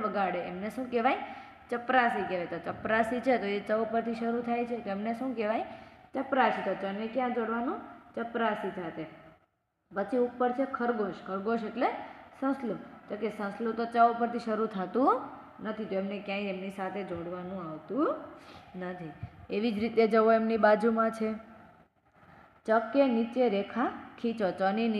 વગાડે એમને શું કહેવાય ચપરાસી કહેવાય તો ચપરાસી છે તો એ ચ ઉપરથી શરૂ થાય છે તો એમને શું કહેવાય ચપરાસી તો ચને ક્યાં જોડવાનું ચપરાસી સાથે પછી ઉપર છે ખરગોશ ખરગોશ એટલે સંસલો તો કે સંસલો તો ચ ઉપરથી શરૂ થતું નથી તો એમને ક્યાંય એમની સાથે જોડવાનું આવતું નથી એવી જ રીતે જવો એમની બાજુમાં છે ચકે નીચે રેખા ખીચો ચની